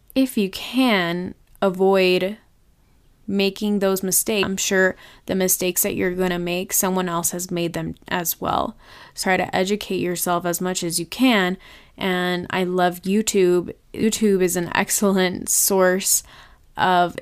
if you can avoid making those mistakes, I'm sure the mistakes that you're going to make, someone else has made them as well. So try to educate yourself as much as you can. And I love YouTube. YouTube is an excellent source of